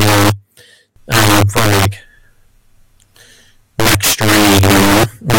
IL um, for like neck strain or